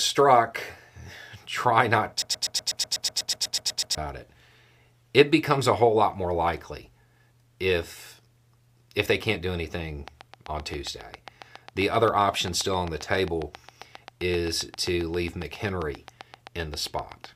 struck, try not about it. It becomes a whole lot more likely if if they can't do anything on Tuesday. The other option still on the table is to leave McHenry in the spot,